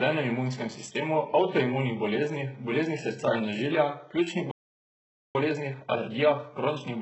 oslabljenem imunskem sistemu, avtoimunskih boleznih, boleznih srca in ožilja, pljučnih boleznih, alergijah, kroničnih